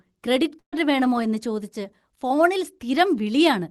credit card വേണമോയെന്ന് ചോദിച്ച് ഫോണില്‍ സ്ഥിരം വിളിയാണ്,